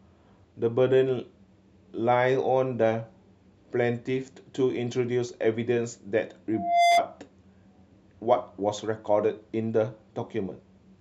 the burden lay on the plaintiff to introduce evidence that rebutted what was recorded in the document